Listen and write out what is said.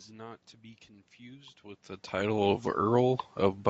is not to be confused with the title of Earl of